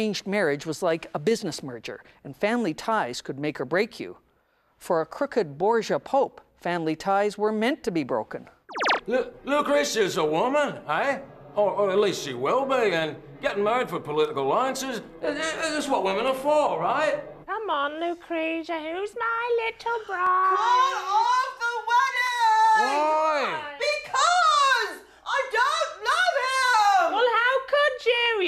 arranged marriage was like a business merger, and family ties could make or break you. For a crooked Borgia pope, family ties were meant to be broken. Lu- Lucretia's a woman, eh? Or, or, at least she will be, and getting married for political alliances is eh, eh, eh, what women are for, right? Come on, Lucretia, who's my little bride? Call off the wedding! Why? Why?